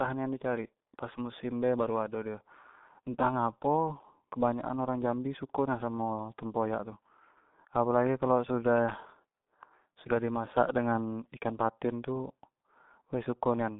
nain di cari pas musim be baru ado dio, entah ngapo kebanyak an orang jambi suko nian samo tempoyak tu apolagi kalua sudah di masak samo ikan patin tu suko nian